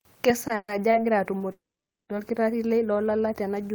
kesaaja ang'ira atumore olkitari lai loolala tena